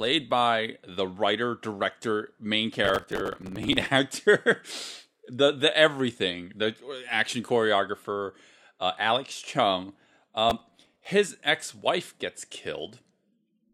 played by the writer, director, main character, main actor, the the everything, the action choreographer, uh, Alex Chung. Um, his ex-wife gets killed,